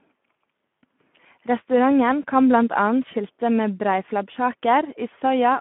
Restauranten kan blant annet skilte med breiflabbkjaker i soya-